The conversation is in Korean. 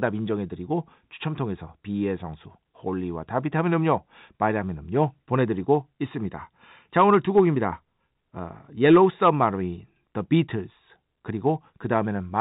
인정해드리고 추첨 통해서 비의 성수 홀리와 다비타민 음료, 바이라민 음료 보내드리고 있습니다. 자 오늘 두 곡입니다. 어, 옐로우 서머인, The Beatles 그리고 그 다음에는